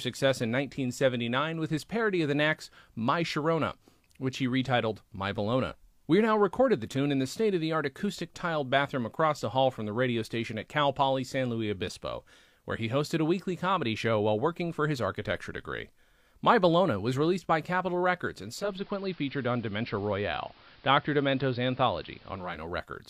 success in 1979 with his parody of the Knack's My Sharona, which he retitled My Bologna. We now recorded the tune in the state of the art acoustic tiled bathroom across the hall from the radio station at Cal Poly San Luis Obispo, where he hosted a weekly comedy show while working for his architecture degree. My Bologna was released by Capitol Records and subsequently featured on Dementia Royale, Dr. Demento's anthology on Rhino Records.